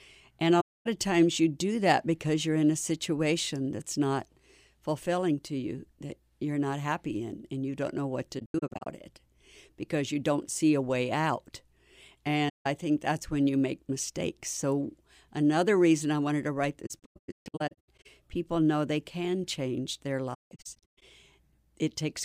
and a of times you do that because you're in a situation that's not fulfilling to you, that you're not happy in, and you don't know what to do about it because you don't see a way out. And I think that's when you make mistakes. So Another reason I wanted to write this book is to let people know they can change their lives. It takes